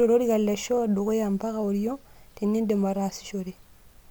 olorika le shoo dukuya mpaka oriong tenindip ataasishore.